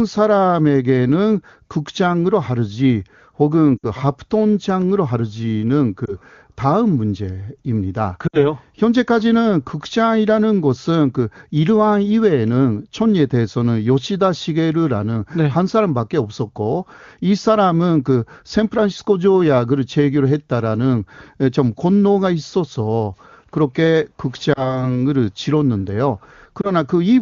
사람에게는 극장으로 하루지 혹은 그 합동장으로 하루지는 그 다음 문제입니다. 그래요? 현재까지는 극장이라는 곳은 그 이르완 이외에는 촌리에 대해서는 요시다 시게르라는 네. 한 사람밖에 없었고 이 사람은 그 샌프란시스코 조약을 제기를 했다라는 좀 권노가 있어서 그렇게 극장을 지렀는데요 그러나 그